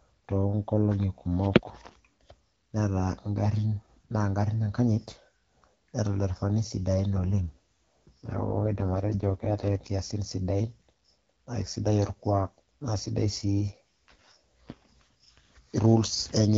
toonkolong'i kumok naa ngarrin enkanyit neeta ilderefani sidain oleng neeku kaidim atejo keeta inkiasin sidain naa isidai orkuak naa sidai sii rules enye